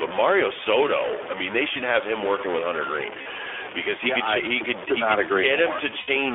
But Mario Soto, I mean, they should have him working with Hunter Greene because he yeah, could he could he could get more. him to change